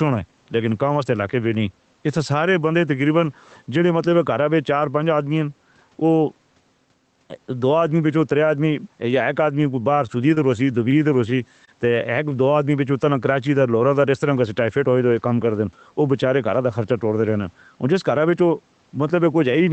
لیکن ایہ تاں سارے بندے تقریباً چار پنج آدمی، اوہ دو آدمی سن۔ ہک دو آدمی وی جو کراچی دا سن، لورا دے ریسٹورانٹ دا سٹیفکیٹ ہویا تاں ہک کم کر دیوے، اوہ بچارے کرے سن، خرچہ توڑ دے رہے نی، اوہ جسٹ مطلب کجھ اے ہی